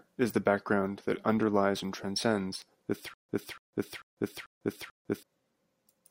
is the background that underlies and transcends the three